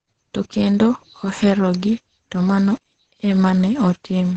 to kendo oherogi, to mano ema ne otimo